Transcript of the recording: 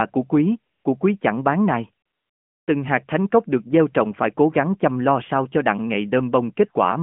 của quý, của quý chẳng bán này. Từng hạt thánh cốc được gieo trồng phải cố gắng chăm lo sao cho đặng ngày đơm bông kết quả